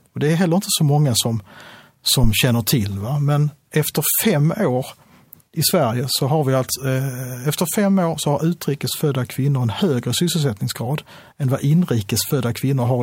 Och det är heller inte så många som, som känner till. Va? Men efter fem år i Sverige så har vi alltså, eh, efter fem år så har utrikesfödda kvinnor en högre sysselsättningsgrad än vad inrikesfödda kvinnor har